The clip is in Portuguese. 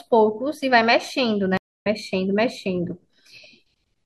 poucos e vai mexendo, né, mexendo, mexendo.